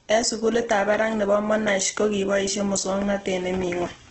Eng' sukulit ab parak nepo Monash ko poishe muswog'natet nemii ng'weny